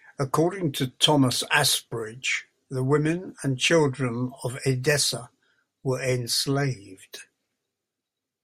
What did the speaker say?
According to Thomas Asbridge, the women and children of Edessa were enslaved.